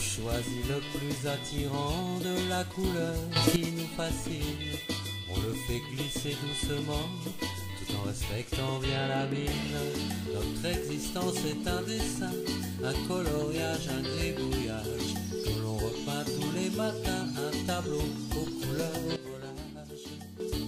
choisit le plus attirant de la couleur qui nous fascine. On le fait glisser doucement, tout en respectant bien la mine. Notre existence est un dessin, un coloriage, un gribouillage, que l'on repeint tous les matins, un tableau aux couleurs volages.